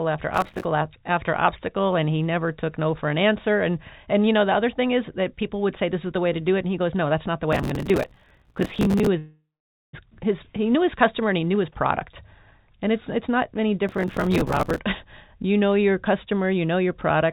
after obstacle after obstacle, and he never took no for an answer. And and you know the other thing is that people would say this is the way to do it, and he goes, no, that's not the way I'm going to do it, because he knew his his he knew his customer and he knew his product, and it's it's not any different from you, Robert. you know your customer, you know your product.